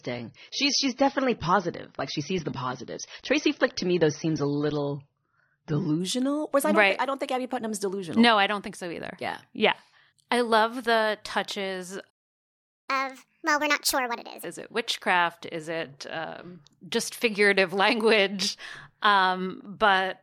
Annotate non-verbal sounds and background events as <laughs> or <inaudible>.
Interesting. She's she's definitely positive. Like she sees the positives. Tracy Flick to me though seems a little delusional. Whereas I don't, right. think, I don't think Abby Putnam's delusional. No, I don't think so either. Yeah. Yeah. I love the touches of well, we're not sure what it is. Is it witchcraft? Is it um, just figurative <laughs> language? Um, but